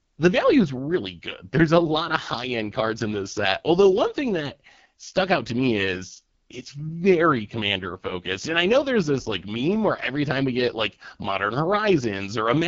the value is really good. There's a lot of high end cards in this set. Although one thing that stuck out to me is it's very commander focused. And I know there's this like meme where every time we get like Modern Horizons or a